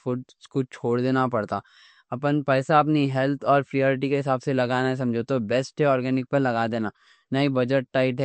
فوڈ کچھ چھوڑ دینا پڑتا، اپن پیسہ اپنی ہیلتھ اور پریارٹی کے حساب سے لگانا ہے، سمجھو تو بیسٹ ہے آرگینک پر لگا دینا۔ نہیں، بجٹ ٹائٹ